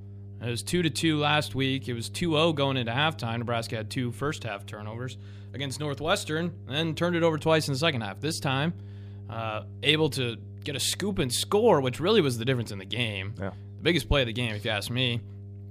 It was 2 to 2 last week. It was 2 0 going into halftime. Nebraska had two first half turnovers against Northwestern and turned it over twice in the second half. This time, uh, able to get a scoop and score, which really was the difference in the game. Yeah. The biggest play of the game, if you ask me.